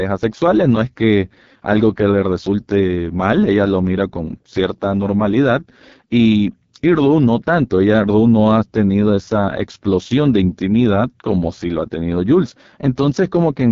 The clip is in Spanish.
parejas sexuales. No es que algo que le resulte mal, ella lo mira con cierta normalidad. Y Irdu no tanto, ella Irdu no ha tenido esa explosión de intimidad como si lo ha tenido Jules. Entonces como que